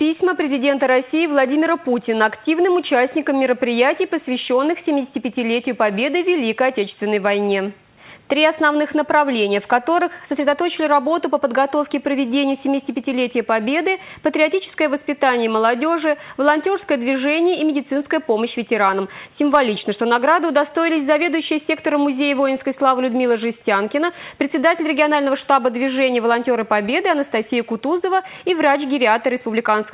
письма президента России Владимира Путина активным участникам мероприятий, посвященных 75-летию победы в Великой Отечественной войне. Три основных направления, в которых сосредоточили работу по подготовке и проведению 75-летия Победы, патриотическое воспитание молодежи, волонтерское движение и медицинская помощь ветеранам. Символично, что награды удостоились заведующая сектором Музея воинской славы Людмила Жестянкина, председатель регионального штаба движения «Волонтеры Победы» Анастасия Кутузова и врач-гериатор Республиканского